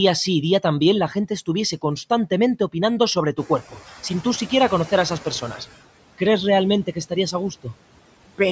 día sí y día también la gente estuviese constantemente opinando sobre tu cuerpo, sin tú siquiera conocer a esas personas. ¿Crees realmente que estarías a gusto? Pero